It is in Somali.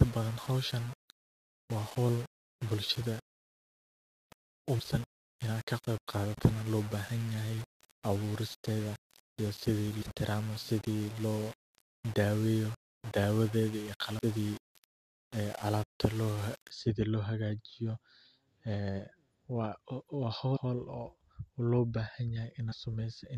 badan howshan waa howl bulshada u ah, abuuristeeda iyo sida loo daweeyo sida loo hagajiya, waa howl in